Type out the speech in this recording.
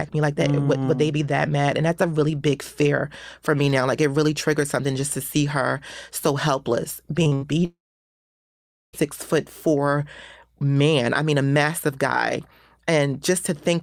me like that? Mm. Would, would, they mm. be that mad? And that's a really big fear for me now. Like it really triggered something just to see her so helpless, being beat six foot four man. I mean, a massive guy. And just to think